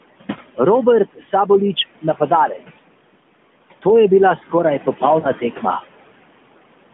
Robert Sabolič, napadalec: "To je bila skoraj popolna tekma.